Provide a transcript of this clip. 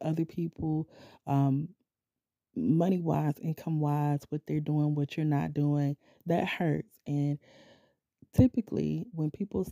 other people, um, money wise, income wise, what they're doing, what you're not doing, that hurts. And typically, when people